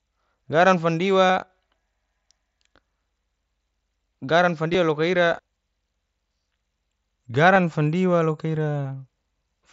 garan fandiwa loka ira